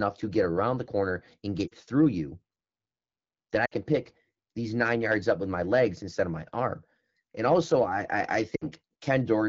enough to get around the corner and get through you that I can pick these nine yards up with my legs instead of my arm. And also, I, I, I think Ken